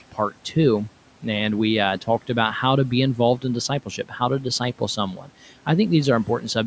Part 2 and we uh, talked about how to be involved in discipleship, how to disciple someone. I think these are important